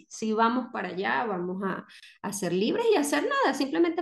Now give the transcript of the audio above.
sí vamos para allá, vamos a, a ser libres y a hacer nada, simplemente